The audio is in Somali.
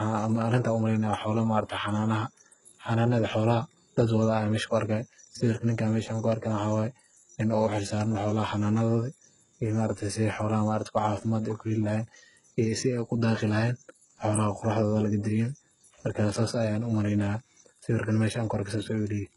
si loo horumariyo nolasha bulshada.